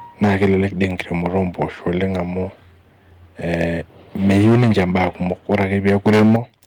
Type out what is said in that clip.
naa kelelek dii enkiremoto ompoosho oleng amu eh meyieu ninche imbaa kumok ore ake piaku iremo